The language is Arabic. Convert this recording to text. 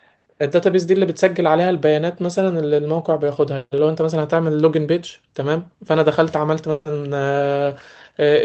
الداتابيس دي اللي بتسجل عليها البيانات مثلا اللي الموقع بياخدها لو انت مثلا هتعمل لوجن بيج تمام فانا دخلت عملت مثلا آه، آه،